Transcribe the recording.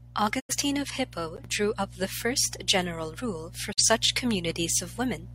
Augustine of Hippo drew up the first general rule for such communities of women.